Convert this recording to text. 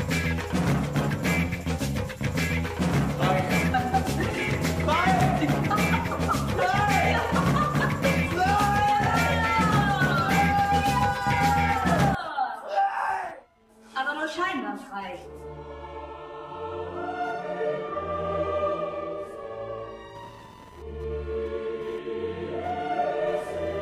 rechts.